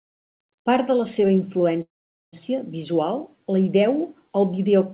Part de la seva influència visual la hi deu al